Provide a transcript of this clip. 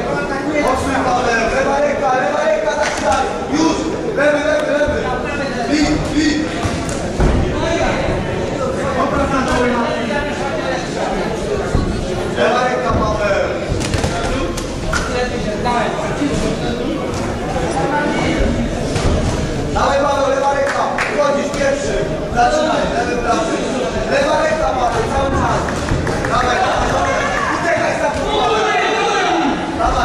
That's right.